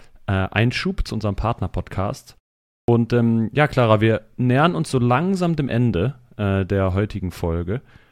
äh, Einschub zu unserem Partner-Podcast. Und ähm, ja, Clara, wir nähern uns so langsam dem Ende äh, der heutigen Folge